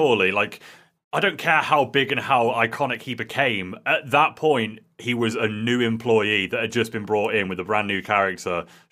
Surely, like I don't care how big and how iconic he became. At that point, he was a new employee that had just been brought in with a brand new character.